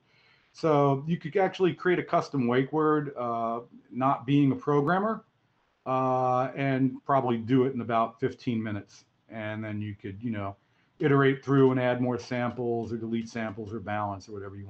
So you could actually create a custom wake word, uh, not being a programmer, uh, and probably do it in about 15 minutes. And then you could, you know, iterate through and add more samples or delete samples or balance or whatever you